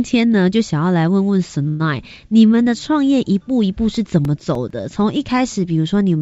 天呢，就想要来问问 Snai，你们的创业一步一步是怎么走的？从一开始，比如说你